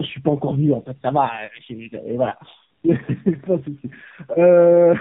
je suis pas encore vieux, en fait, ça va. euh, je- Et voilà. Je pense aussi. Euh,